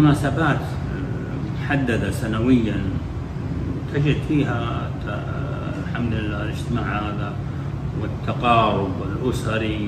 مناسبات محدده سنويا تجد فيها آه، الحمد لله الاجتماع هذا والتقارب الاسري